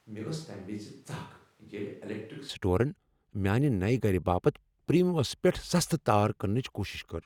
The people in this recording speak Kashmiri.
مےٚ ٲس تمہ وز ژکھ ییٚلہ الیکٹرک سٹورن میانہ نیہ گرٕ باپتھ پرٛیمیوس پیٹھ سستہٕ تار کٕننٕچ کوشش کٔر۔